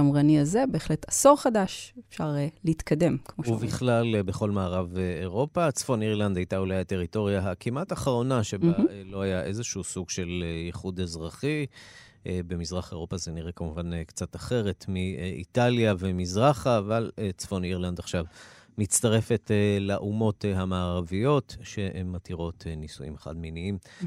השמרני הזה, בהחלט עשור חדש, אפשר להתקדם, כמו שאומרים. ובכלל, בכל מערב אירופה, צפון אירלנד הייתה אולי הטריטוריה הכמעט אחרונה שבה mm-hmm. לא היה איזשהו סוג של ייחוד אזרחי. אה, במזרח אירופה זה נראה כמובן אה, קצת אחרת מאיטליה ומזרחה, אבל אה, צפון אירלנד עכשיו מצטרפת לאומות המערביות שמתירות נישואים חד-מיניים. Mm-hmm.